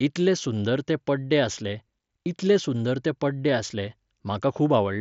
इतले सुंदर ते पड्डे आसले, इतले सुंदर ते पड्डे आसले, म्हाका खूब आवडले.